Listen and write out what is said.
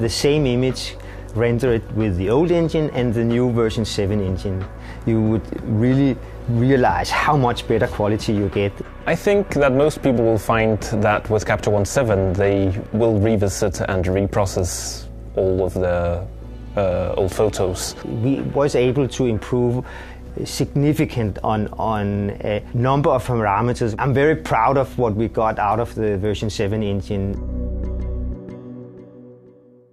the same image, render it with the old engine and the new version 7 engine. You would really realize how much better quality you get. I think that most people will find that with Capture One 7 they will revisit and reprocess all of the uh, old photos. We was able to improve significant on, on a number of parameters. I'm very proud of what we got out of the version 7 engine.